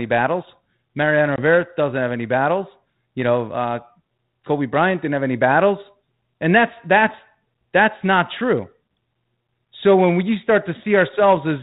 any battles. Mariano Rivera doesn't have any battles. You know, uh, Kobe Bryant didn't have any battles, and that's that's that's not true. So when we start to see ourselves as